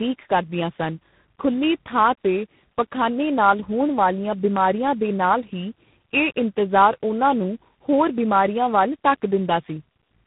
ਉਡੀਕ ਕਰਦੀਆਂ ਸਨ, ਖੁਲ੍ਹੀ ਥਾਂ ਤੇ ਪਖ਼ਾਨੇ ਨਾਲ ਹੋਣ ਵਾਲੀਆਂ ਬਿਮਾਰੀਆਂ ਦੇ ਨਾਲ ਹੀ, ਇਹ ਇੰਤਜ਼ਾਰ ਉਨ੍ਹਾਂ ਨੂੰ ਹੋਰ ਬਿਮਾਰੀਆਂ ਵੱਲ ਧੱਕ ਦਿੰਦਾ ਸੀ।